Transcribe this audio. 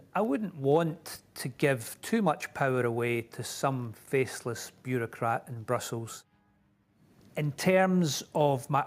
I wouldn't want to give too much power away to some faceless bureaucrat in Brussels. In terms of my